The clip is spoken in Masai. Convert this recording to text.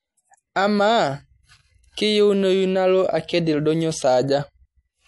amaa kaayieunoyu nalo aked oldonyio saaja